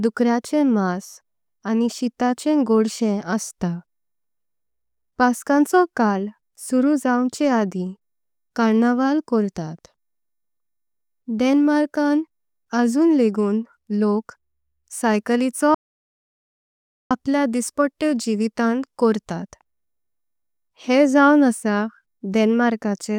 दुक्रमास आनी शीताचें। गोड्शे अस्तां पसकाचो काल सुरू जावचें आदिम कर्न्वाल। कर्तात डेन्मार्काम आजुन लगून लोक सायकलिंचो आपल्या। दिवसां जगांत कर्तात हे जावन असा डेन्मार्काचे